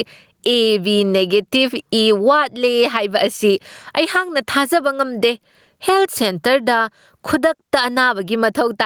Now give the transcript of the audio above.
ꯑꯦ B negative ꯏ ꯋꯥꯠꯂꯦ ꯍꯥꯏꯕ ꯑꯁꯤ ꯑꯩꯍꯥꯛ ꯊꯥꯖꯕ ꯉꯝꯗꯦ꯫ ꯍꯦꯜꯊ ꯁꯦꯟꯇꯔꯗ ꯈꯨꯗꯛꯇ ꯑꯅꯥꯕꯒꯤ ꯃꯊꯧ